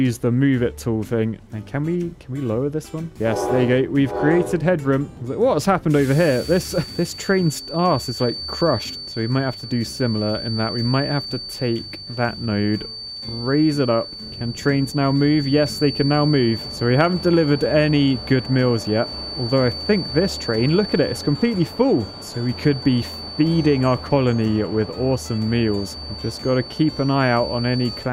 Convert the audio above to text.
the move it tool thing. And can we can we lower this one? Yes, there you go. We've created headroom. Like, What's happened over here? This this train's ass is like crushed. So we might have to do similar in that we might have to take that node Raise it up. Can trains now move? Yes, they can now move. So we haven't delivered any good meals yet. Although I think this train, look at it, it's completely full. So we could be feeding our colony with awesome meals. We've just got to keep an eye out on any